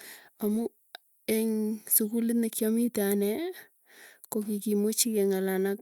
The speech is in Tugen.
Amuu eng sukulit nekiamite anee, ko kikimuchi keng'alal, ak